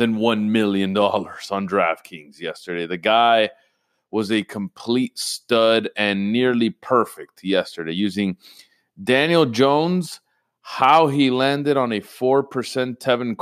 than $1 million on DraftKings yesterday. The guy was a complete stud and nearly perfect yesterday using Daniel Jones how he landed on a 4% Tevin